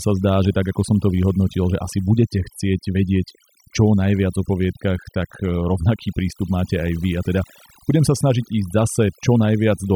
sa zdá, že tak ako som to vyhodnotil, že asi budete chcieť vedieť čo najviac o poviedkach, tak e, rovnaký prístup máte aj vy. A teda budem sa snažiť ísť zase čo najviac do